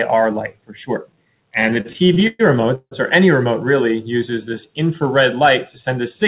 IR light for short. And the TV remotes, or any remote really, uses this infrared light to send a